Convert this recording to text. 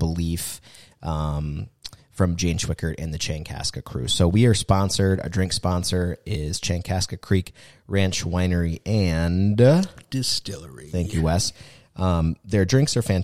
belief um, from Jane Schwickert and the Chankaska crew. So we are sponsored. Our drink sponsor is Chankaska Creek Ranch Winery and Distillery. Thank you, Wes. Um, their drinks are